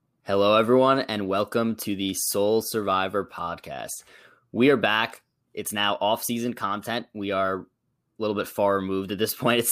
Hello, everyone, and welcome to the Sole Survivor podcast. We are back. It's now off season content. We are a little bit far removed at this point, it